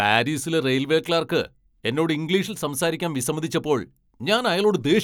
പാരീസിലെ railway clerk എന്നോട് ഇംഗ്ലീഷിൽ സംസാരിക്കാൻ വിസമ്മതിച്ചപ്പോൾ ഞാൻ അയാളോട്